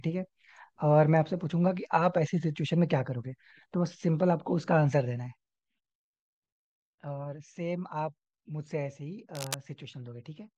ठीक है और मैं आपसे पूछूंगा कि आप ऐसी सिचुएशन में क्या करोगे तो बस सिंपल आपको उसका आंसर देना है और सेम आप मुझसे ऐसे ही सिचुएशन दोगे ठीक है